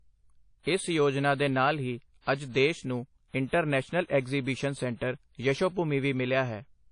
ਇਸ ਯੋਜਨਾ ਦੇ ਨਾਲ ਹੀ ਅੱਜ ਦੇਸ਼ ਨੂੰ ਇੰਟਰਨੈਸ਼ਨਲ ਐਕਜ਼ੀਬਿਸ਼ਨ ਸੈਂਟਰ ਯਸ਼ੋਭੂਮੀ ਵੀ ਮਿਲਿਆ ਹੈ।